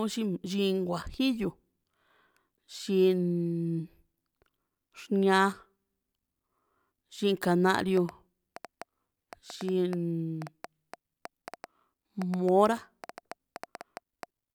lli llin guajillo llin xnia llin kanario llin mora